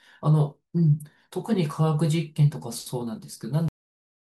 あの、うん。特に科学実験とかそうなんですけど、なん